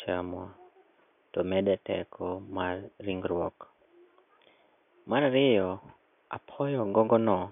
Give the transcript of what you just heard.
chamo to mede teko mar ring'ruok. Marariyo apoyo gogono